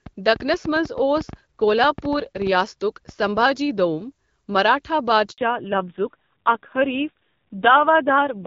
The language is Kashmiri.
دَکنَس منٛز اوس کولہاپوٗر رِیاستَُک سَمبھاجی دوم، مراٹھا بادشاہ لفضُك اَکھ حریف دعوا دار